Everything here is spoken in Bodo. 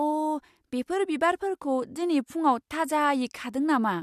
अ! बेफोर बिबारफोरखौ दिनै फुंआव थाजायै खादों नामा?